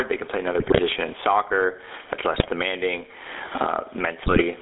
they can play another position in soccer that's less demanding uh, mentally